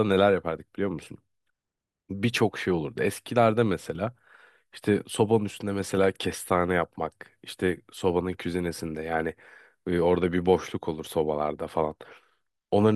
neler yapardık biliyor musun? Birçok şey olurdu. Eskilerde mesela işte sobanın üstünde mesela kestane yapmak, işte sobanın küzinesinde yani e, orada bir boşluk olur sobalarda falan. Onların